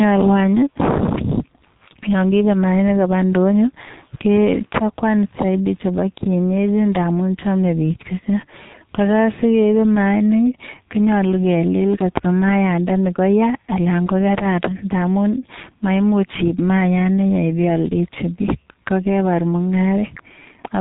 Konyalu anyun yon kiibei maainik koba ndoyo, konyalu anyun kechakuan saidi chebo kienyeji ndamun chamei bik chechang. Kora sikeibei maainik, konyalu kelil kotko maayandani koya anan ko kararan ndamun, maimuch iib maayat neya bialdechi bik, kokepar mung'aret.